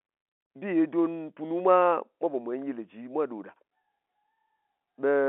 bi ye don punu mwa mwa pò mwen gyɨ lè ji mwa ɗo ɗa. Ɓe